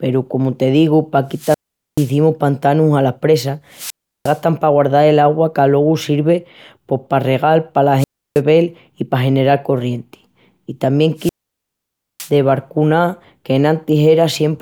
Peru, comu te digu, paquí izimus pantanus alas presas, gastan pa guardal augua qu'alogu sirvi pos pa regal, pala bebel i pa general corrienti. I tamién de barcunás, qu'enantis era siempri